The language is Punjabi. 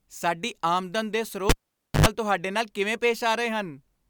ਸਾਡੀ ਆਮਦਨ ਦੇ ਸਰੋਤ ਕੱਲ੍ਹ ਤੁਹਾਡੇ ਨਾਲ ਕਿਵੇਂ ਪੇਸ਼ ਆ ਰਹੇ ਹਨ?